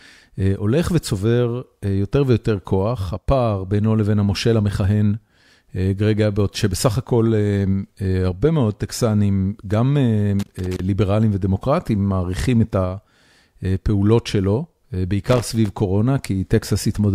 אה, הולך וצובר יותר ויותר כוח, הפער בינו לבין המושל המכהן, גרג אבוט, שבסך הכל הרבה מאוד טקסנים, גם ליברלים ודמוקרטים, מעריכים את הפעולות שלו, בעיקר סביב קורונה, כי טקסס התמודדה